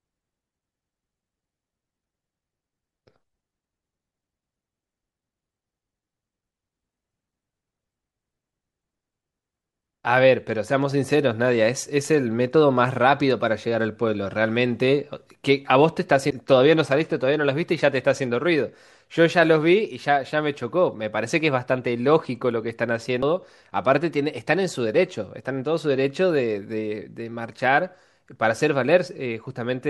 A ver, pero seamos sinceros, Nadia, es, es el método más rápido para llegar al pueblo, realmente. Que a vos te está haciendo de- todavía no saliste, todavía no los viste y ya te está haciendo ruido. Yo ya los vi y ya, ya me chocó. Me parece que es bastante lógico lo que están haciendo todo. Aparte, tiene, están en su derecho, están en todo su derecho de, de- de marchar para hacer valer eh, justamente